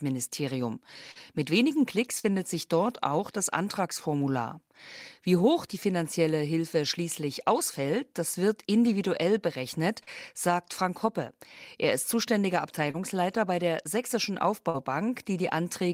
Umweltministerium. Mit wenigen Klicks findet sich dort auch das Antragsformular. Wie hoch die finanzielle Hilfe schließlich ausfällt, das wird individuell berechnet, sagt Frank Hoppe. Er ist zuständiger Abteilungsleiter bei der Sächsischen Aufbaubank, die die Anträge